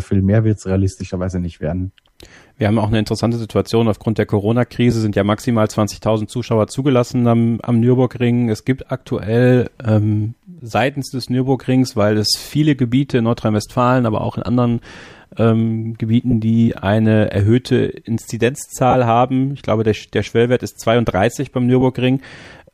viel mehr wird es realistischerweise nicht werden. Wir haben auch eine interessante Situation. Aufgrund der Corona-Krise sind ja maximal 20.000 Zuschauer zugelassen am, am, Nürburgring. Es gibt aktuell ähm, seitens des Nürburgrings, weil es viele Gebiete in Nordrhein-Westfalen, aber auch in anderen ähm, Gebieten, die eine erhöhte Inzidenzzahl haben. Ich glaube, der, der Schwellwert ist 32 beim Nürburgring.